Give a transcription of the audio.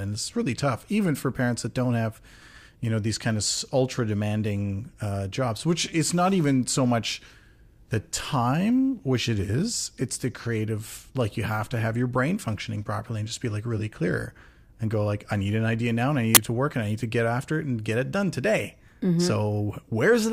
and it's really tough, even for parents that don't have, you know, these kind of ultra demanding uh, jobs. Which it's not even so much the time, which it is, it's the creative, like you have to have your brain functioning properly and just be like really clear and go like, I need an idea now and I need to work and I need to get after it and get it done today. Mm-hmm. So where's